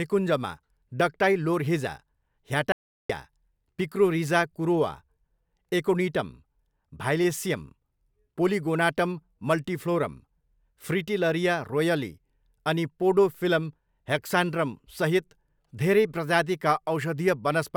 निकुञ्जमा Dactylorhiza hatagirea, Picrorhiza kurroa, Aconitum violaceum, Polygonatum multiflorum, Fritillaria roylei अनि पोडोफिलम हेक्सान्ड्रमसहित धेरै प्रजातिका औषधीय